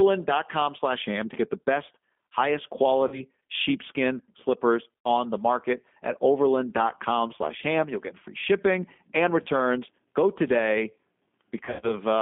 overland.com slash ham to get the best, highest quality sheepskin slippers on the market at overland.com slash ham. You'll get free shipping and returns. Go today because of, uh,